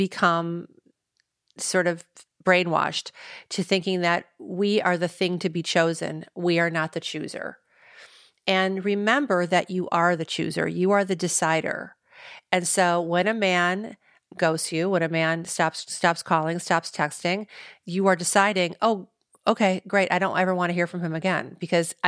become sort of brainwashed to thinking that we are the thing to be chosen. We are not the chooser. And remember that you are the chooser, you are the decider. And so when a man ghosts you, when a man stops stops calling, stops texting, you are deciding, oh, okay, great, I don't ever want to hear from him again because I